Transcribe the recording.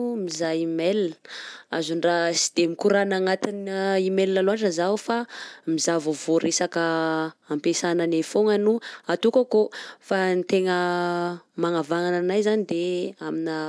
mizaha email, azon-draha sy de mikorana anatina email lôtra zaho fa mizaha vaovao resaka ampesananay fôgna no atao akao fa ny tegna magnavagnana anahy zany de amina